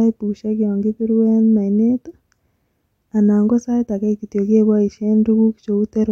kinaga ngwechuuu